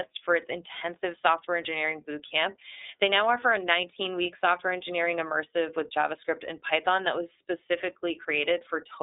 list for its intensive software engineering bootcamp. They now offer a 19 week software engineering immersive with JavaScript and Python that was specifically created for total